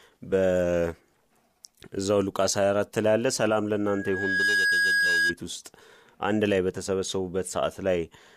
እዛው ሉቃስ 24 ላይ ያለ ሰላም ለእናንተ ይሁን ብሎ በተዘጋው ቤት ውስጥ አንድ ላይ በተሰበሰቡበት ሰዓት ላይ